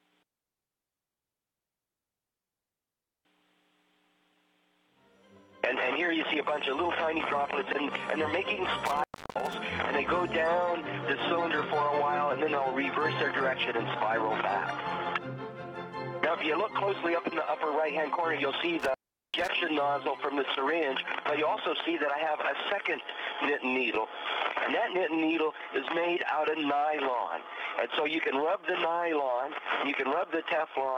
you see a bunch of little tiny droplets, and, and they're making and they go down the cylinder for a while, and then they'll reverse their direction and spiral back. Now, if you look closely up in the upper right-hand corner, you'll see injection nozzle from the syringe, but you also see that I have a second knitting needle. And that knitting needle is made out of nylon. And so you can rub the nylon, you can rub the Teflon,